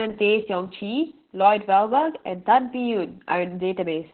Tay Seong Chee Lloyd Valberg and Tan Biyun are in the database